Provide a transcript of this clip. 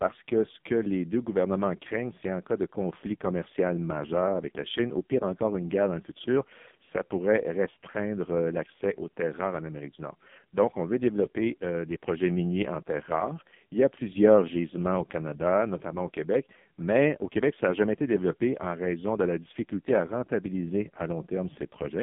Parce que ce que les deux gouvernements craignent, c'est en cas de conflit commercial majeur avec la Chine, au pire encore une guerre dans le futur, ça pourrait restreindre l'accès aux terres rares en Amérique du Nord. Donc, on veut développer des projets miniers en terres rares. Il y a plusieurs gisements au Canada, notamment au Québec, mais au Québec, ça n'a jamais été développé en raison de la difficulté à rentabiliser à long terme ces projets.